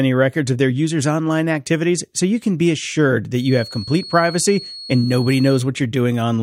any records of their users' online activities, so you can be assured that you have complete privacy and nobody knows what you're doing